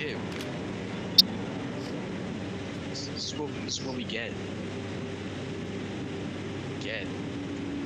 did. This is what, this is what we get. Get.